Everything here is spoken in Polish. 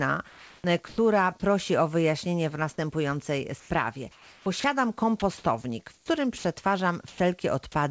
e, która prosi o wyjaśnienie w następującej sprawie. Posiadam kompostownik, w którym przetwarzam wszelkie odpady